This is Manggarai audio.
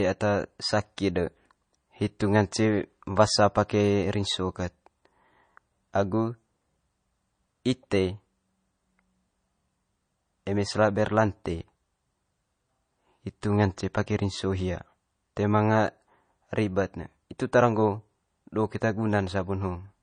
ata saki'd de hitu ngance wasa pake rinso ket agu ite eme selaber lante hitu ngance pake rinso hia, toe manga ribet ne. Itu tara nggo do keta guna'n sabun ho,